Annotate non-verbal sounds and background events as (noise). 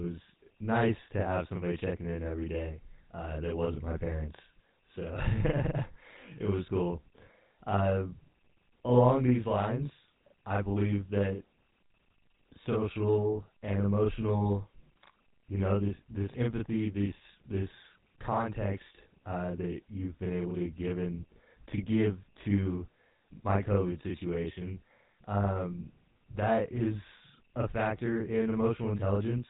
was nice to have somebody checking in every day uh, that wasn't my parents. So (laughs) it was cool. Uh, along these lines, I believe that social and emotional, you know, this this empathy, this this context uh, that you've been able to give in to give to my COVID situation. Um, that is a factor in emotional intelligence